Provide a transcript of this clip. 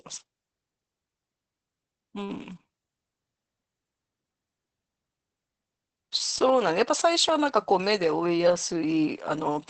ます。うん。そうなのやっぱ最初はなんかこう目で追いやすい、あの、ピ